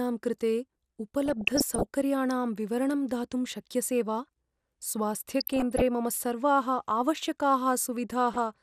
कृते उपलब्धसौकर्याणां विवरणं दातुं शक्यसे वा? स्वास्थ्यकेन्द्रे मम सर्वाः आवश्यकाः सुविधाः